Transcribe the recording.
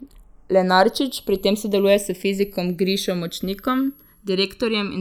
Lenarčič pri tem sodeluje s fizikom Grišo Močnikom, direktorjem